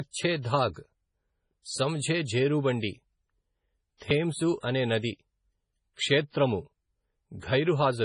కచ్ఛే ధాగ్, సమఝే ఝేరుబండి, థేమ్సు అనే నది, క్షేత్రము, ఘైర్ హాజరు,